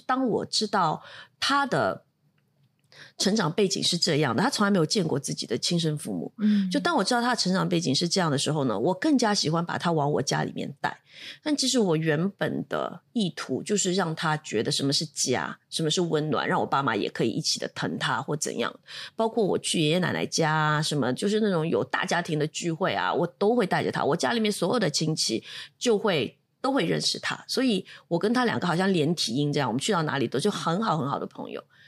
当我知道他的。成长背景是这样的，他从来没有见过自己的亲生父母。嗯，就当我知道他的成长背景是这样的时候呢，我更加喜欢把他往我家里面带。但其实我原本的意图就是让他觉得什么是家，什么是温暖，让我爸妈也可以一起的疼他或怎样。包括我去爷爷奶奶家，什么就是那种有大家庭的聚会啊，我都会带着他。我家里面所有的亲戚就会都会认识他，所以我跟他两个好像连体婴这样。我们去到哪里都就很好很好的朋友。